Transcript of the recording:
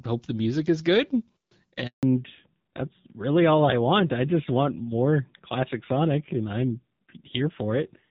hope the music is good. And that's really all I want. I just want more classic Sonic, and I'm here for it.